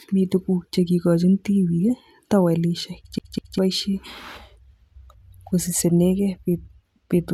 mii tuguuk chekikonchin tibiik, towelisiek chekiboishien kosisingek gee bik